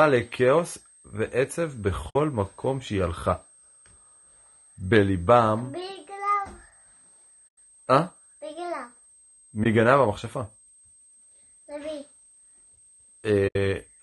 לכאוס ועצב בכל מקום שהיא הלכה. בליבם... בגלל... אה? מי גנב המכשפה? נביא. אה,